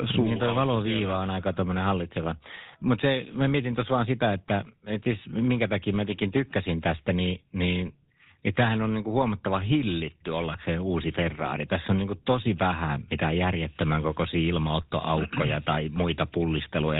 suu Niin toi valoviiva siellä. on aika tämmöinen hallitseva. Mutta se, mä mietin tuossa vaan sitä, että is, minkä takia mä jotenkin tykkäsin tästä, niin, niin, niin tämähän on niin kuin huomattava hillitty ollakseen uusi Ferrari. Tässä on niin kuin tosi vähän mitään järjettömän kokoisia ilmaottoaukkoja tai muita pullisteluelementtejä.